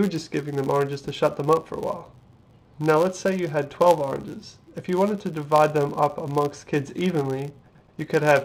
were just giving them oranges to shut them up for a while. Now let's say you had 12 oranges. If you wanted to divide them up amongst kids evenly, you could have